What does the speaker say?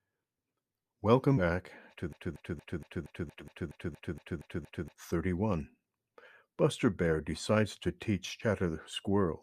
Welcome back the 31. Buster Bear decides to teach Chatter the Squirrel